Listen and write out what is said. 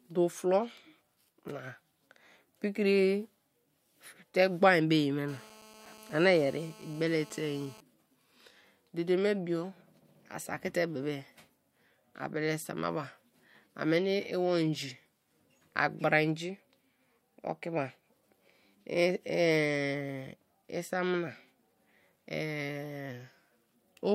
odo fulo na pikirite gbon me ye me na ani yeri i bele tein ye; dede me bio a saki te be be a bele se maba, meni iwo-inji, agbra inji oki ba isam na